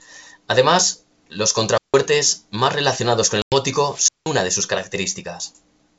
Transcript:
Además, los contrafuertes, más relacionados con el gótico, de sus características.